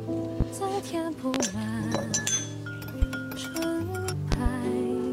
再填不满纯白。